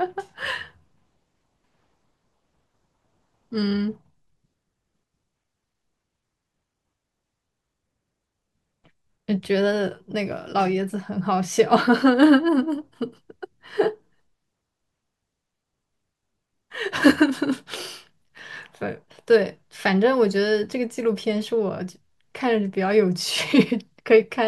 嗯，觉得那个老爷子很好笑。对 对，反正我觉得这个纪录片是我就看着比较有趣，可以看